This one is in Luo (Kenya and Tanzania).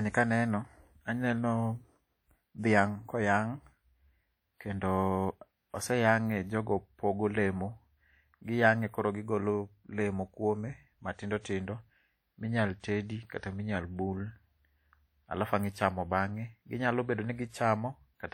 kaneno, aneno dhiang' koyang' kendo oseyang'e jogo pogo lemo. Giyang'e koro gigolo lemo kuome matindotindo minyal tedi kata minyal bul alafu ang'ichamo bamg'e, ginyalo bedo ni gichamo kata